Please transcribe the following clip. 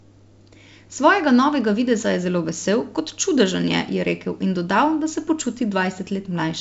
Svojega novega videza je zelo vesel, kot čudežen je, je rekel in dodal, da se počuti dvajset let